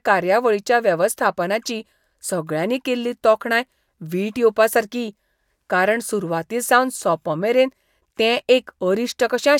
कार्यावळीच्या वेवस्थापनाची सगळ्यांनी केल्ली तोखणाय वीट येवपासारकी, कारण सुरवातीसावन सोंपमेरेन तें एक अरिश्ट कशें